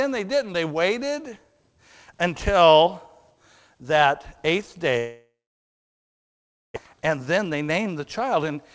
then they didn't. They waited until that eighth day and then they named the child. And,